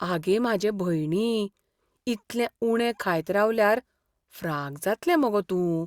आगे म्हाजे भयणी, इतलें उणें खायत रावल्यार फ्राक जातलें मगो तूं.